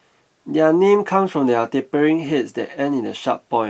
their name comes from their tapering heads that end in a sharp point